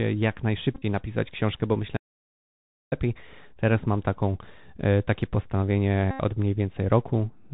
jak najszybciej napisać książkę, bo myślałem, lepiej. Teraz mam taką, e, takie postanowienie od mniej więcej roku,